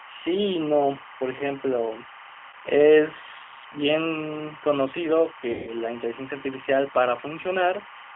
sí, y no. Por ejemplo, es bien conocido que la inteligencia artificial para funcionar